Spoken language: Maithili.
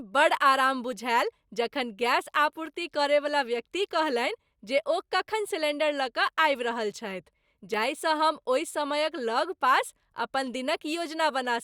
बड़ आराम बुझायल जखन गैस आपूर्ति करैवला व्यक्ति कहलनि जे ओ कखन सिलेंडर लऽ कऽ आबि रहल छथि, जाहिसँ हम ओहि समयक लगपास अपन दिनक योजना बना